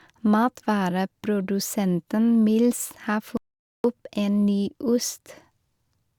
Matvareprodusenten Mills har opp en ny ost.